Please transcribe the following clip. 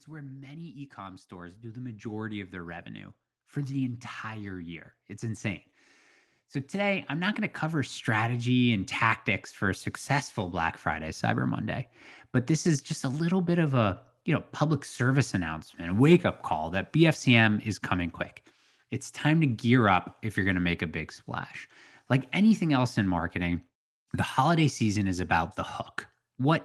It's where many e-com stores do the majority of their revenue for the entire year. It's insane. So today, I'm not going to cover strategy and tactics for a successful Black Friday, Cyber Monday, but this is just a little bit of a you know, public service announcement, a wake up call that BFCM is coming quick. It's time to gear up if you're going to make a big splash. Like anything else in marketing, the holiday season is about the hook. What